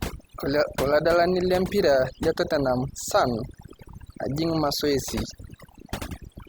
oladalani lempira le totenam Son ajing' masoesi